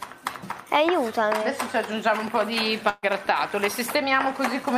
Eh, aiutami. Adesso ci aggiungiamo un po' di pan grattato, le sistemiamo così come